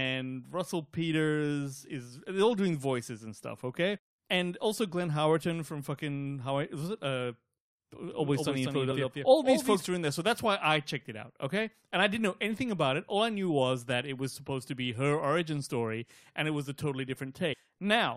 and Russell Peters is they're all doing voices and stuff, okay, and also Glenn Howerton from fucking how I was it uh. Always Sunny in Philadelphia. All these folks are in there, so that's why I checked it out, okay? And I didn't know anything about it. All I knew was that it was supposed to be her origin story, and it was a totally different take. Now,